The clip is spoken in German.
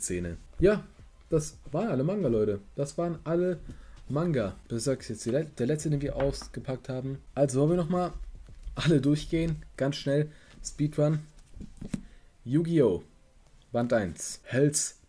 Szene. Ja, das waren alle Manga, Leute. Das waren alle Manga. Berserk ist jetzt der letzte, den wir ausgepackt haben. Also wollen wir nochmal alle durchgehen, ganz schnell. Speedrun. Yu-Gi-Oh! Band 1. Hell's